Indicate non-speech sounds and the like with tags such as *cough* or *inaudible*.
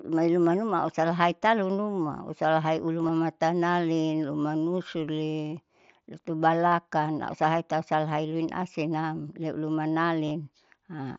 lumanuma ausalahai talu numa salahai ulumata matanali, lumanusu li lutu balakang au salahai tau salahai luin asinam ialumanalin *hesitation*